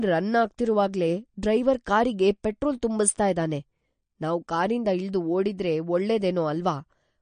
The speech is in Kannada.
ರನ್‌ ಆಗ್ತಿರುವಾಗ್ಲೇ ಡ್ರೈವರ್‌ ಕಾರಿಗೆ ಪೆಟ್ರೋಲ್ ತುಂಬಿಸ್ತಾ ಇದಾನೆ. ನಾವು ಕಾರಿಂದ ಇಳ್ದು ಓಡಿದ್ರೆ ಒಳ್ಳೇದೇನೋ ಅಲ್ವಾ?